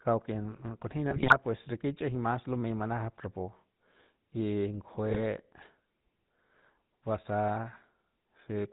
kauk ya kunji nan'ia pues re kichꞌijiñ mas lumey manajap rapu y ngujue basa se